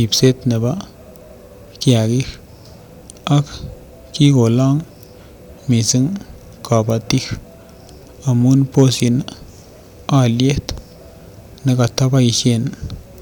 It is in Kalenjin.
ribset nebo kiyagik ak kikolong missing kobotik amun boshin oliet nekoto boishen